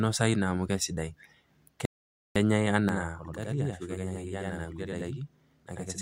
kinasai toi Oleng' amu kaisidai, nenyae anaa orgali ashu enyae